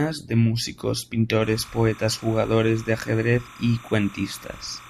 de músicos, pintores, poetas, jugadores de ajedrez, y cuentistas.